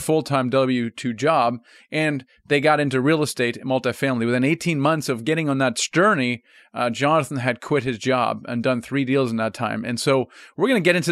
full-time W-2 job, and they got into real estate multifamily. Within 18 months of getting on that journey, uh, Jonathan had quit his job and done three deals in that time. And so we're going to get into